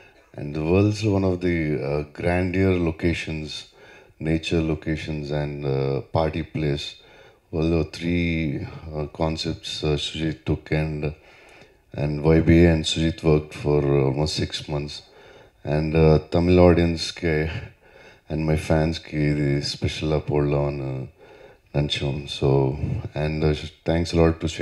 and the world's one of the uh, grander locations, nature locations, and uh, party place. Well, the three uh, concepts Sujit took and and Vaibhavi and Sujit worked for almost six months, and Tamil audience ke and my fans ki special apollo on uh, nanchum so and uh, thanks a lot to